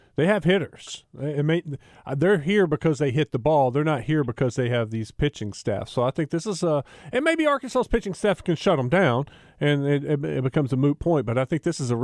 they have hitters. It may, uh, they're here because they hit the ball. They're not here because they have these pitching staff. So I think this is a, uh, and maybe Arkansas's pitching staff can shut them down, and it, it becomes a moot point. But I think this is a